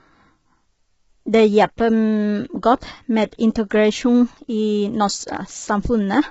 Det hjelper m godt med integrasjon i norske samfunnet.